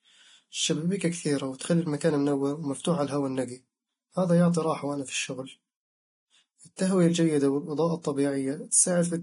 الشبابيك كثيرة وتخلي المكان منور ومفتوح على الهواء النقي، وهذا بيعطي راحة وانا في الشغل. التهوية الجيدة والإضاءة الطبيعية تساعد في